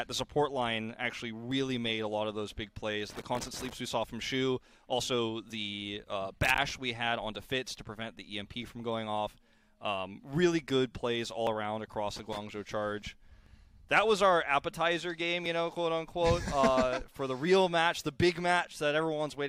the support line actually really made a lot of those big plays. The constant sleeps we saw from Shu, also the uh, bash we had onto Fits to prevent the EMP from going off. Um, really good plays all around across the Guangzhou charge. That was our appetizer game, you know, quote unquote, uh, for the real match, the big match that everyone's waiting